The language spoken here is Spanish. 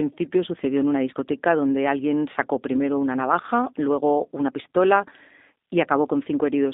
principio sucedió en una discoteca donde alguien sacó primero una navaja, luego una pistola y acabó con cinco heridos.